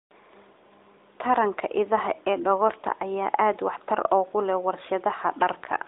Taranka idaha ee dhogorta ayaa aad waxtar ugu leh warshadaha dharka.